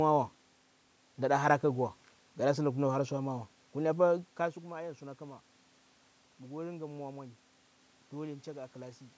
mwawa mda nɗa har aka guwa ga sun laktu mda kwa harawa. Kulini apa apa kasuku ma ansuna kma mmi go ringa mwa mwami dole chaga a klasi